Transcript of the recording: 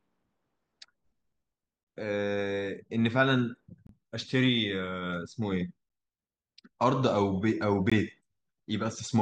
آه ان فعلا اشتري آه اسمه ايه ارض او بي او بيت يبقى استثمار